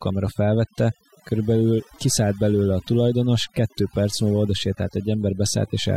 kamera felvette, körülbelül kiszállt belőle a tulajdonos, kettő perc múlva oda sétált egy ember, beszállt és